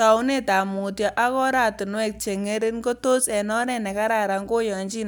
Taunet ap muutyo ak oratunwek cheng'ering' ko tos eg oret nekararan koyianchi